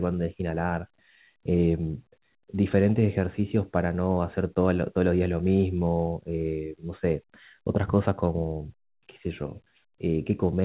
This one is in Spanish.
cuándo tenés que inhalar, em, diferentes ejercicios para no hacer todo lo- todos los días lo mismo, eh, no sé, otras cosas como, qué sé yo, eh, qué